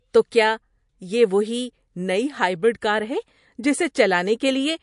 تو کیا یہ وہی نئی ہائبرڈ کار ہے جسے چلانے کے لیے